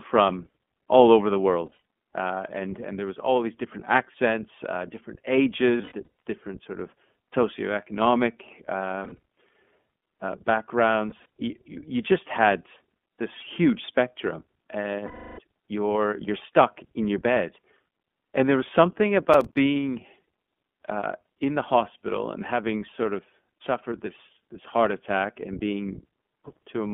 from all over the world uh, and and there was all these different accents, uh, different ages, different sort of socioeconomic um, uh, backgrounds. You, you just had this huge spectrum, and you're you're stuck in your bed. And there was something about being uh, in the hospital and having sort of suffered this this heart attack and being hooked to a